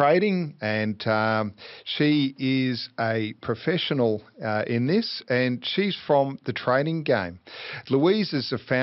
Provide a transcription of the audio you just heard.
trading, and um, she is a professional uh, in this, and she's from the Trading Game. Louise is the